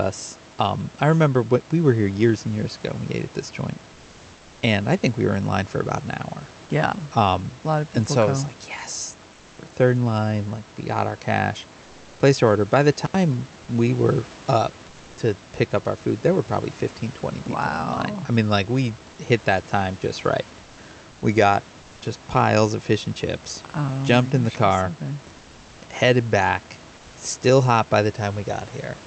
us. Um, I remember what we were here years and years ago. And we ate at this joint, and I think we were in line for about an hour. Yeah. Um, a lot of people. And so go. I was like, yes, we're third in line. Like we got our cash. Place our order. By the time we were up to pick up our food, there were probably 15, 20 people wow. in line. I mean, like we hit that time just right. We got just piles of fish and chips. Oh, jumped in the car, headed back. Still hot by the time we got here.